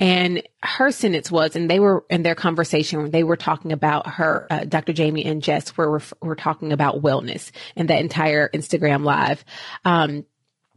And her sentence was, and they were in their conversation when they were talking about her, uh, Dr. Jamie and Jess were, were, were talking about wellness and that entire Instagram live. Um,